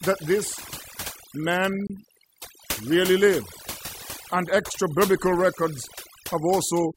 that this man really lived, and extra biblical records have also